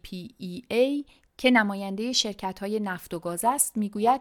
APPEA که نماینده شرکت های نفت و گاز است میگوید